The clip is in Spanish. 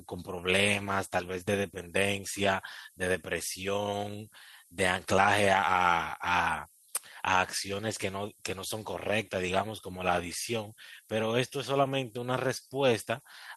con problemas, tal vez de dependencia, de depresión, de anclaje a, a a acciones que no, que no son correctas, digamos, como la adicción, pero esto es solamente una respuesta